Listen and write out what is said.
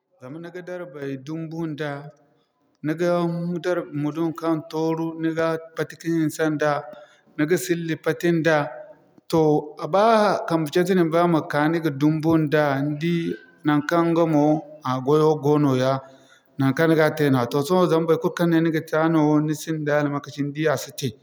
Zama ni ga darbay dumbu nda, ni ga mudum kaŋ tooru, ni ga pati ka hinse nda, ni ga silli pati nda. Toh ba kambe camse nin ba ma ka ni ga dumbu nda, ni di naŋkaŋ ŋga mo a gwayo go no ya, naŋkaŋ ni ga te nooya. Toh sohõ ba ikulu kaŋ ne ni ga ta no wo ni sinda almakashi ni di a si te.